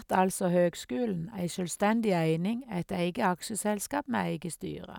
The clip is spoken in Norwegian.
vert altså høgskulen ei sjølvstendig eining, eit eige aksjeselskap med eige styre.